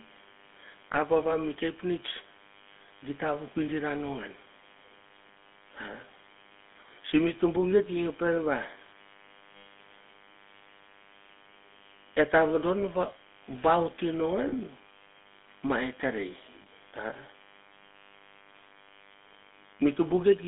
kap vava mi kepnets git ta vikindira no ngan, simi tumbu geit ging pen va e ta vodon vaute no ngan ma et ta rei. Ah mi tumbu geit